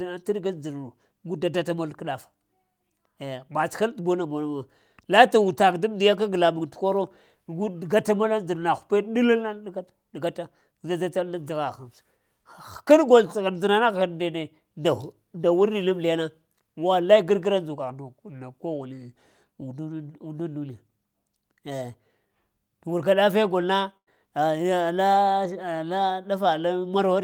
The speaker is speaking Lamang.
tə ɗag aŋ dzən gu da datamol kə ɗaf eh ba tə həɗ tə buna bolu, lata utak daŋ-mədiya kag lamuŋ təkuro gu dagatamol aŋ dzəro na hupe ɗagata da datal aŋ dzaŋgh, həkən gol tə dzəgha na ghərd nda neɗe nda nda wurnin aŋ mədiyana walai gərgəra dzukəgh nda und kowane un-undun nda aŋ duniya eh wurka ɗafe golna aya ɗafa laŋ marori